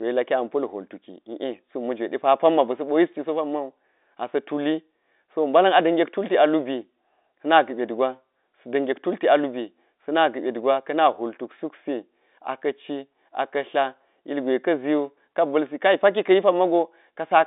To yek laki ama̱ pa̱l hwol tuk ie suk ma̱jwe da pa pamma ba̱ sa̱ ɓo yisti so pammau asa̱ tuli, so mbala̱n a da̱nget tulti a lubi sa̱na ga̱ ɓet gwa kana hwoltuk suk si aka̱ ci aka̱ tla ilgwe ka̱ zi ka ba̱l si kai paki ka̱yi pamma go ka sako